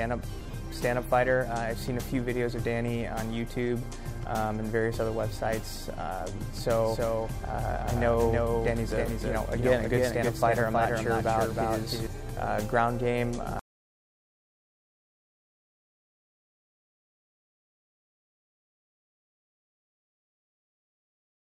stand-up stand-up fighter. Uh, I've seen a few videos of Danny on YouTube um, and various other websites. Um, so I know Danny's a, you know, again, a good stand-up fighter. I'm not sure about his uh, ground game. Um,